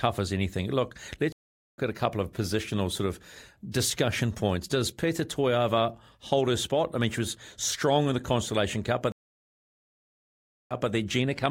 tough as anything. Look, let's look at a couple of positional sort of discussion points. Does Peta Toeava hold her spot? I mean, she was strong in the Constellation Cup, but then Gina comes